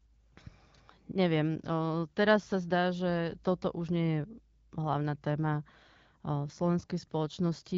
Neviem. O, teraz sa zdá, že toto už nie je hlavná téma o, v slovenskej spoločnosti,